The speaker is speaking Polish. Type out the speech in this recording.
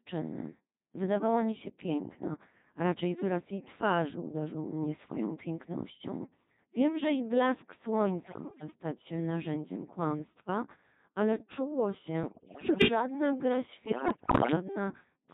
dziewczyny. Wydawała mi się piękna, a raczej wyraz jej twarzy uderzył mnie swoją pięknością. Wiem, że i blask słońca może stać się narzędziem kłamstwa, ale czuło się, iż żadna gra światła, żadna